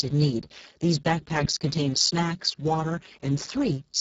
in need. These backpacks contain snacks, water, and three